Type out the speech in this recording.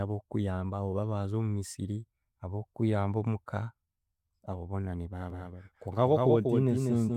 ab’okukuyambaho, oba baaza omu misiri, ob’okukuyamba omu ka, abo boona nibaabariho konka kw’okuba otiine sente,